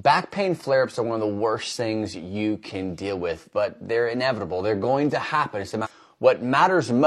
Back pain flare ups are one of the worst things you can deal with, but they're inevitable. They're going to happen. It's a What matters